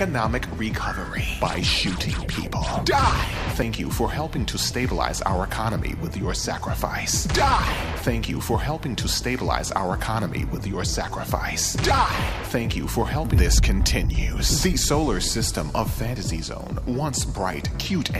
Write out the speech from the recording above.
economic recovery by shooting people. Die! Thank you for helping to stabilize our economy with your sacrifice. Die! Thank you for helping to stabilize our economy with your sacrifice. Die! Thank you for helping. This continues. The solar system of Fantasy Zone, once bright, cute,